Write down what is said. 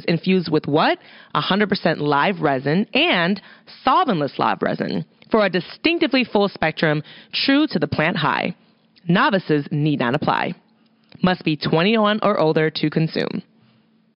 infused with what? 100% live resin and solventless live resin for a distinctively full spectrum, true to the plant high. Novices need not apply. Must be 21 or older to consume.